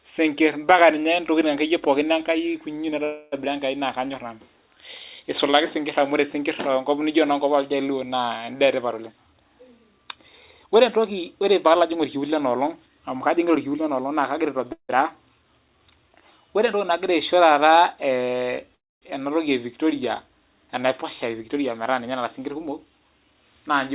enkai naa kanyor nanu oleng esulaki esinkir amu endaa etipat too iljaluo ore entoki nagira aishoo enaiposha ee Victoria metaa keeta sinkir kumok